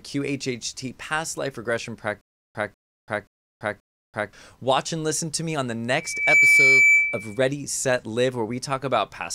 QHHT past life regression practitioner Watch and listen to me on the next episode of Ready, Set, Live, where we talk about past